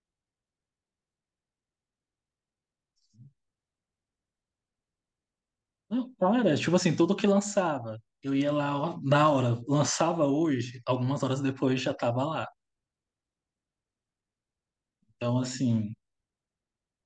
Não, cara, tipo assim, tudo que lançava. Eu ia lá ó, na hora, lançava hoje, algumas horas depois já tava lá. Então, assim,